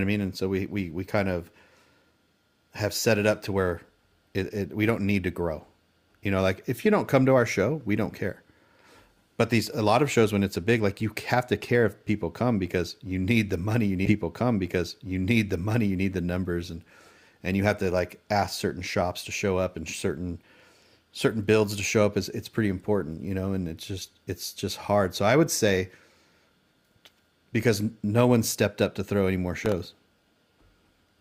I mean? And so we we we kind of have set it up to where it, it we don't need to grow you know, like if you don't come to our show, we don't care. But these a lot of shows when it's a big like you have to care if people come because you need the money, you need the numbers and and you have to like ask certain shops to show up and certain certain builds to show up is it's pretty important, you know, and it's just it's just hard. So I would say because no one stepped up to throw any more shows.